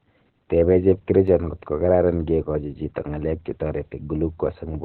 Tepee chepkerichot kotkokararan kekachi chito ngalek chetareti glucose eng